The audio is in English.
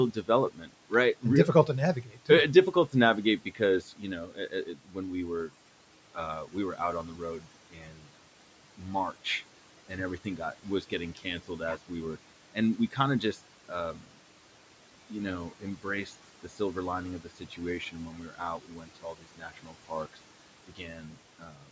development, right? Real, difficult to navigate. Uh, difficult to navigate because you know it, it, when we were uh, we were out on the road in March, and everything got was getting canceled as we were, and we kind of just. Um, you know, embraced the silver lining of the situation when we were out. We went to all these national parks began uh,